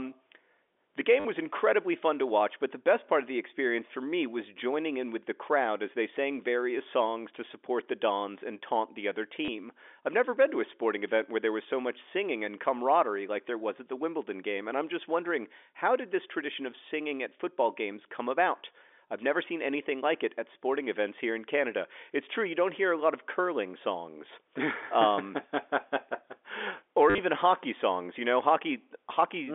the game was incredibly fun to watch, but the best part of the experience for me was joining in with the crowd as they sang various songs to support the Dons and taunt the other team. I've never been to a sporting event where there was so much singing and camaraderie like there was at the Wimbledon game, and I'm just wondering how did this tradition of singing at football games come about? I've never seen anything like it at sporting events here in Canada. It's true, you don't hear a lot of curling songs, um, or even hockey songs. You know, hockey hockey's